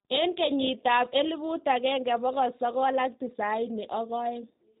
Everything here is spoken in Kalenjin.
Eng kenyitab 1992.